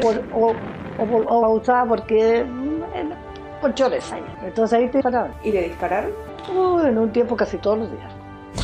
o, o, la usaba porque... por chores Entonces ahí te disparaban. ¿Y le dispararon? en un tiempo casi todos los días.